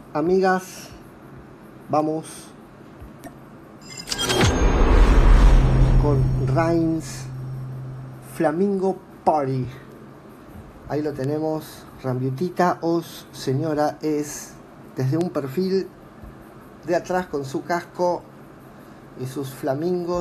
amigas, vamos con Rains Flamingo Party. Ahí lo tenemos, Rambiutita Os señora es desde un perfil de atrás con su casco y sus flamingos.